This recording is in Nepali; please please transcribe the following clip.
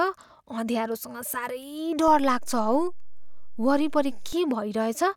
अँध्यारोसँग साह्रै डर लाग्छ हौ। वरिपरि के भइरहेछ